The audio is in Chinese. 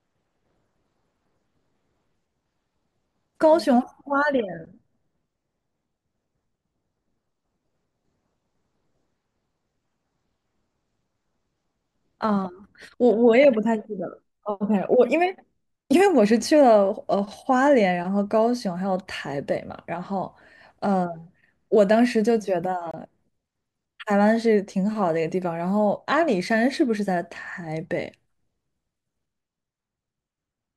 高雄花莲。啊，我我也不太记得了。OK，我因为因为我是去了呃花莲，然后高雄还有台北嘛，然后呃我当时就觉得台湾是挺好的一个地方。然后阿里山是不是在台北